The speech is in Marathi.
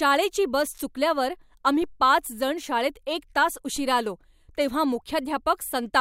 शाळेची बस चुकल्यावर आम्ही पाच जण शाळेत एक तास उशिरा आलो तेव्हा मुख्याध्यापक